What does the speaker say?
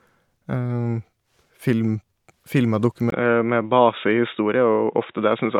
Film, filmer dokume med base i historie er jo ofte det jeg synes